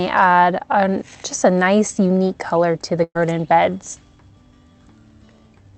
they add just a nice unique color to the garden beds.